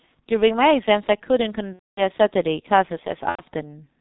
during my exams I couldn't conduct Saturday classes as often